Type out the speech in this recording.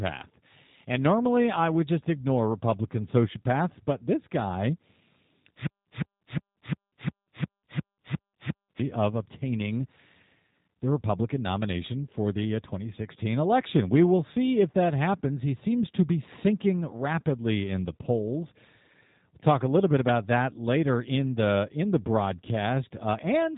And normally I would just ignore Republican sociopaths, but this guy of obtaining the Republican nomination for the uh, 2016 election. We will see if that happens. He seems to be sinking rapidly in the polls. talk a little bit about that later in the in the broadcast, uh, and